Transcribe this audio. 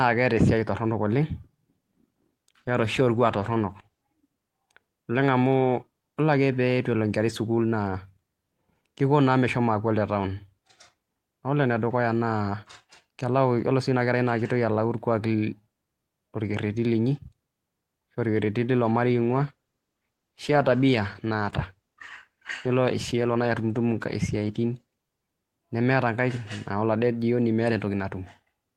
naa keeta esisai toronok oleng' keeta oshi orkuak torronok neng'amu iyiolo ake pee itu elo enkkerai sukul naa keiko naa meshomo aaku ole town ore ene dukuya naa kelo sii ina kerai metaa keitoki alau irkuaaki lorketeti linyi oorketeti leilo marei oing'ua ashuu aa tabia naata kelo oshi atumutum enkae siaitin nemeeta enkae ore ade jioni meeta entoki natum